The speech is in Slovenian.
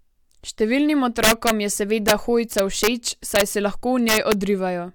Številnim otrokom je seveda hojica všeč, saj se lahko v njej odrivajo.